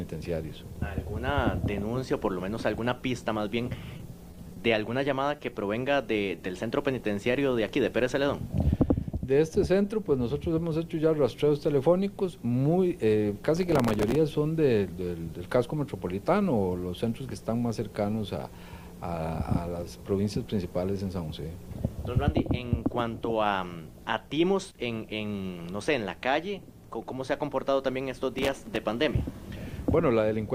penitenciarios. ¿Alguna denuncia, por lo menos alguna pista más bien, de alguna llamada que provenga del centro penitenciario de aquí, de Pérez Celedón? de este centro, pues nosotros hemos hecho ya rastreos telefónicos, muy, eh, casi que la mayoría son del casco metropolitano o los centros que están más cercanos a, a, las provincias principales en San José. Don Randy, en cuanto a, a timos en, en, no sé, en la calle, ¿cómo se ha comportado también estos días de pandemia? Bueno, la delincuencia